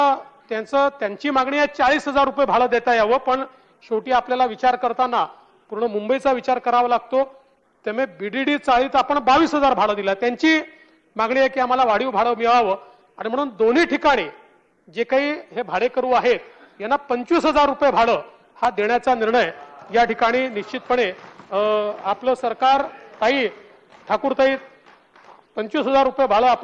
त्यांचं त्यांची मागणी आहे चाळीस हजार रुपये भाडं देता यावं पण शेवटी आपल्याला विचार करताना पूर्ण मुंबईचा विचार करावा लागतो त्यामुळे बीडीडी चाळीत आपण बावीस हजार भाडं दिलं त्यांची मागणी आहे की आम्हाला वाढीव भाडं मिळावं आणि म्हणून दोन्ही ठिकाणी जे काही हे भाडेकरू आहेत यांना पंचवीस हजार रुपये भाडं हा देण्याचा निर्णय या ठिकाणी निश्चितपणे आपलं सरकार ताई ठाकूरताई पंचवीस हजार रुपये भाडं आपण